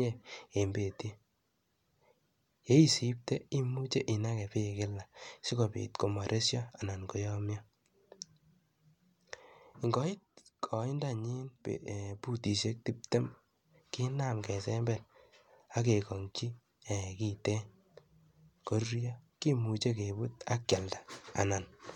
eng betit, ye isiipte imuchi inake beek eng kila sikopit komaresyo anan koyamio. Ngoit koindonyin putisiek tuptem kiinam kesember ake kangchi kiiten koruryo, kimuchei kepuut akialda anan